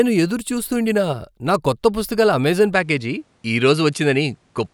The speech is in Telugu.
నేను ఎదురు చూస్తూండిన నా కొత్త పుస్తకాల అమెజాన్ ప్యాకేజీ ఈ రోజు వచ్చిందని గొప్ప